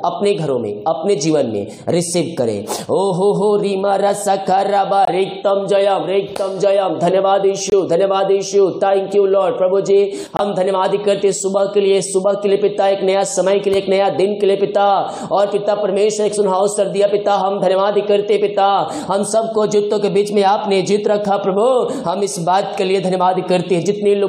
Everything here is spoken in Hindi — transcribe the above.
अपने घरों में अपने जीवन में रिसीव करें ओ हो हो रीमा रबा रिक्तम जयम रिक्तम जयम धन्यवाद ईशु धन्यवाद ईशु थैंक यू लॉर्ड प्रभु जी हम धन्यवाद करते सुबह सुबह के लिए सुबह के लिए पिता एक नया समय के लिए एक नया दिन के लिए पिता और पिता परमेश्वर एक सुनहाव सर दिया पिता हम धन्यवाद करते पिता हम सबको जितों के बीच में आपने जीत रखा प्रभु हम इस बात के लिए धन्यवाद करते हैं जितने